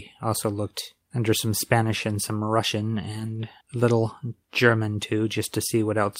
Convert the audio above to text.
also looked under some Spanish and some Russian and a little German too, just to see what else